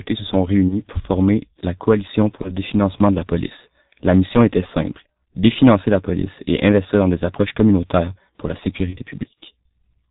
se sont réunis pour former la Coalition pour définancement de la police. La mission était simple définancer la police et investir dans des approches communautaires pour la sécurité publique.